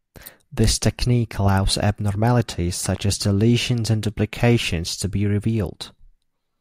This technique allows abnormalities such as deletions and duplications to be revealed.